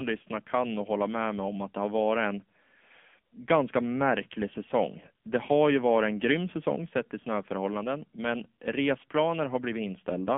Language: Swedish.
lyssnar kan nog hålla med mig om att det har varit en ganska märklig säsong. Det har ju varit en grym säsong sett till snöförhållanden, men resplaner har blivit inställda,